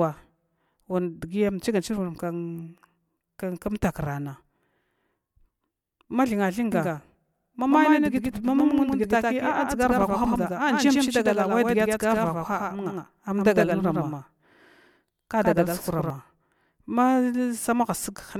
kdgiti am chichi nura kmtakrana ma thunn thunga akwa mamdgi a dʒgar vakwaha